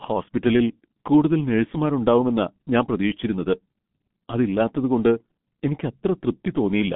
ഹോസ്പിറ്റലിൽ കൂടുതൽ നഴ്സുമാർ ഉണ്ടാവുമെന്നാ ഞാൻ പ്രതീക്ഷിച്ചിരുന്നത് , അത് ഇല്ലാത്തത് കൊണ്ട് എനിക്ക് അത്ര തൃപ്തി തോന്നിയില്ല.